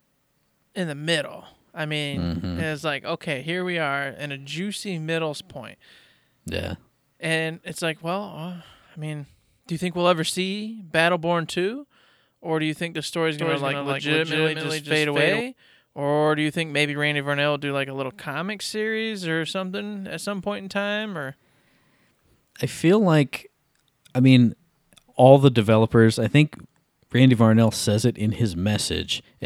in the middle. I mean, mm-hmm. it's like okay, here we are in a juicy middle's point. Yeah, and it's like, well, uh, I mean, do you think we'll ever see Battleborn two? or do you think the story's gonna like legitimately just fade away? Or do you think maybe Randy Varnell will do like a little comic series or something at some point in time or I feel like I mean all the developers I think Randy Varnell says it in his message,